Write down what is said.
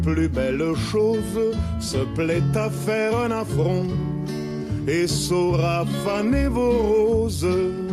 plus belles choses se plaît à faire un affront et saura faner vos roses